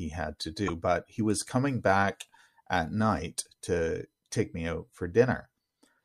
had to do. But he was coming back at night to take me out for dinner.